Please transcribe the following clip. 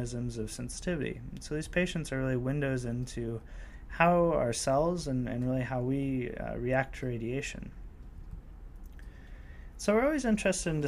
of sensitivity. So these patients are really windows into how our cells and, and really how we uh, react to radiation. So we're always interested in